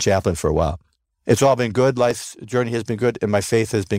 chaplain for a while. It's all been good. Life's journey has been good, and my faith has been